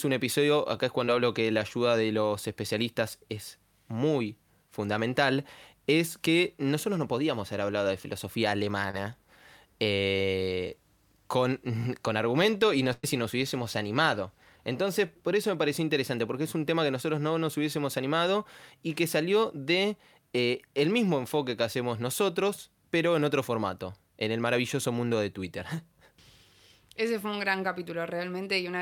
un episodio, acá es cuando hablo que la ayuda de los especialistas es muy fundamental, es que nosotros no podíamos haber hablado de filosofía alemana eh, con, argumento y no sé si nos hubiésemos animado. Entonces, por eso me pareció interesante, porque es un tema que nosotros no nos hubiésemos animado y que salió de eh, el mismo enfoque que hacemos nosotros, pero en otro formato, en el maravilloso mundo de Twitter. Ese fue un gran capítulo realmente y una